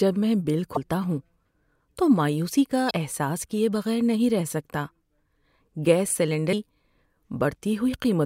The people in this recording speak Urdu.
جب میں بل کھولتا ہوں، تو مایوسی کا احساس کیے بغیر نہیں رہ سکتا۔ گیس سلنڈر کی بڑھتی ہوئی قیمتوں